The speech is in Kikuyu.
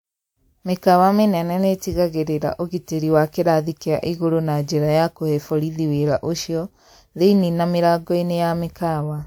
Mĩkawa mĩnene nĩtigagĩrĩra ũgitĩri wa kĩrathi kĩa igũrũ na njĩra ya kũhe borithi wĩra ũcio, thĩinĩ na mĩlangoinĩ ya mĩkawa.